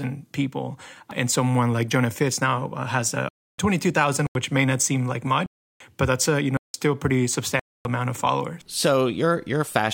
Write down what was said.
people. And someone like Jonah Fits now uh, has uh, 22,000, which may not seem like much, but that's a, you know, still pretty substantial amount of followers. So you're, you're a fashion